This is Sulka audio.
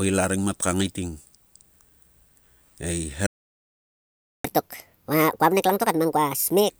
ila rengmat ka ngaiting, eii, her tok. Va kua vnek langto kat mang kus smek,